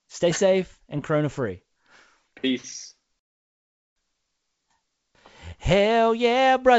Stay safe and corona free. Peace. Hell yeah,